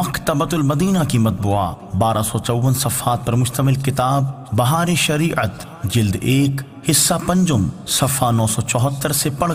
Medina की मतबुआ बारह सौ चौवन सफ़ात पर मुश्तमिल किताब बहार शरीत जिल्द एक हिस्सा पंजुम सफ़ा नौ सौ चौहत्तर से